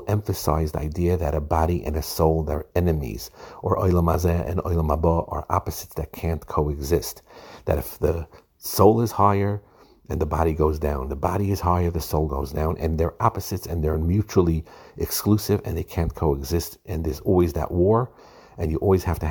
emphasize the idea that a body and a soul are enemies, or Oilam and Oilam are opposites that can't coexist. That if the soul is higher, and the body goes down. The body is higher, the soul goes down, and they're opposites and they're mutually exclusive and they can't coexist. And there's always that war, and you always have to